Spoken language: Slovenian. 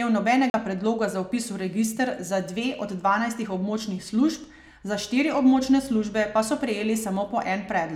prejel nobenega predloga za vpis v register za dve od dvanajstih območnih služb, za štiri območne službe pa so prejeli samo po en predlog.